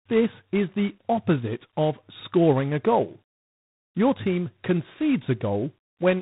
This is the opposite of scoring a goal. Your team concedes a goal when